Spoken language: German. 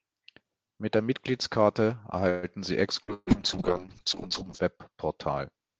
Mit der Mitgliedskarte erhalten Sie exklusiven Zugang zu unserem Webportal.